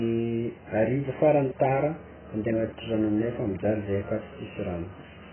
hariva farany tara ande hagnatitry ragno amignay fa mijaly zahay akato fa tsisy rano.